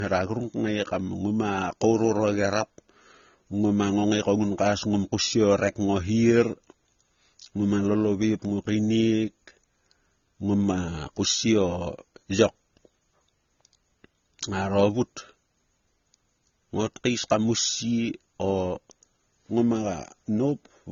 hera grung kngae kam. ngoma kaoror o gerap. ngoma ngonage ku gunkas. ngom kaussie o rek ngo hier. ngoma lol oveep ngo kaineek. ngoma kaussie o yok ngaro vut. Ngotkais kam ussie nooma noup